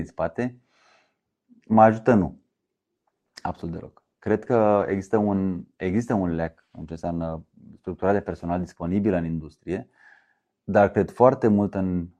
în spate. Mă ajută? Nu. Absolut deloc. Cred că există un, există un lack în ce înseamnă structura de personal disponibilă în industrie, dar cred foarte mult în